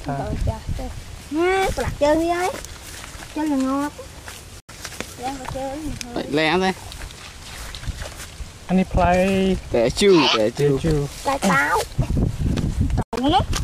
Từ chờ Má, tôi chân đi ấy Chân là ngon lắm dạ, Lẹ ăn đây anh đi play để chu để chu để tao cậu nó